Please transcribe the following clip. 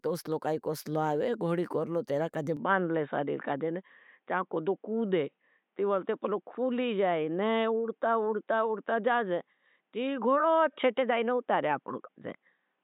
तोसल काई कोसला आवे। गोड़ी करलो, तेरा काँजे, बान ले सारीर काँजे ने। चाको दो, कूदे। ती बलते, पोलो खूली जाए, ने उड़ता, उड़ता, उड़ता जाजे। ती गोड़ो अच्छे ते जाए, नहीं उतारें आपनों काँजे।